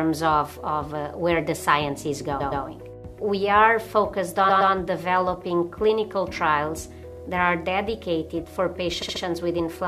terms of, of uh, where the science is going. We are focused on developing clinical trials that are dedicated for patients with